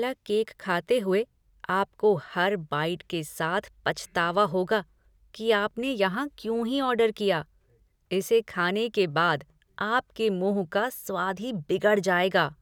Cake खाते हुए आपको हर बाइट के साथ पछतावा होगा कि आपने यहां क्यों ही ऑर्डर किया, इसे खाने के बाद आपके मुंह का स्वाद ही बिगड़ जाएगा।